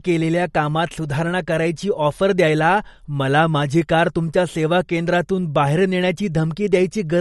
केलेल्या कामावर कारवाई करायची ऑफर द्यायला, मला माझी कार तुमच्या सेवा केंद्रातून बाहेर नेण्याची धमकी द्यायची